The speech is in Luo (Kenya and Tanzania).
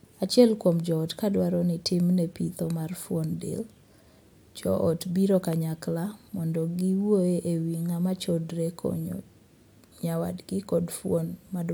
Achiel kuom joot ka dwaro ni timne pitho mar fuon del, joot biro kanyakla mondo giwuoye e wii ng'ama chodore e konyo nyawadgi kod fuon